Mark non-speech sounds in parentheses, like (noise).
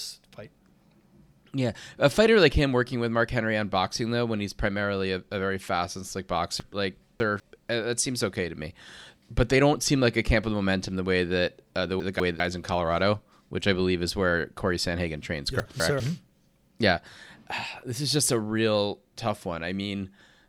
this fight. Yeah, a fighter like him working with Mark Henry on boxing though, when he's primarily a, a very fast and slick boxer, like uh, that seems okay to me. But they don't seem like a camp with momentum the way that uh, the way that the guys in Colorado, which I believe is where Corey Sandhagen trains, correct? Yes, sir. Mm-hmm. Yeah, (sighs) this is just a real tough one. I mean,